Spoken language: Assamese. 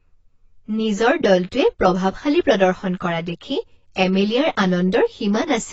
নিজৰ দলটোৱে প্ৰভাৱশালী প্ৰদৰ্শন কৰা দেখি এমেলিয়াৰ আনন্দৰ সীমা